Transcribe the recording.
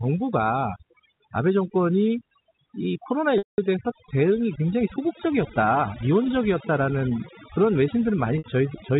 정부가 아베 정권이 이 코로나 19에 대해서 대응이 굉장히 소극적이었다, 미온적이었다라는 그런 외신들은 많이 저희